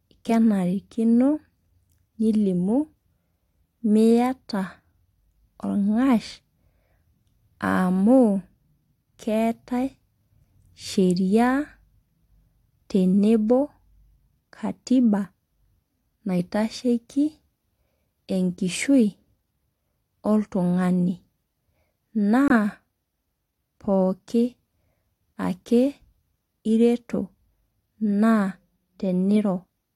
kenarikino nilumu miata orng'ash amuu keetae sheria tenebo katiba naitasheki enkishui oltung'ani. Naa pookin ake ireto naa teniro.